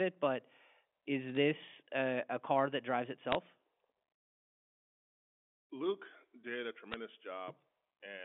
it, but is this a, a car that drives itself? Luke did a tremendous job. And